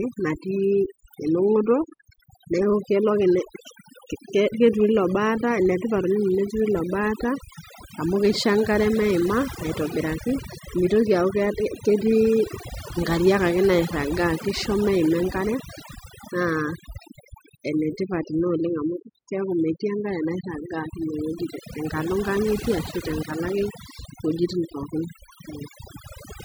natii endungoto, enetipat oleng eneturi ele baata amu kisho emkare meina aitobiraki mitoki aaku ketii nkariak nairagaa kisho meima enetipat ina oleng amu metiienkare nairaga teboo nkangitie ashu tenkalo ake wuejitin pookin.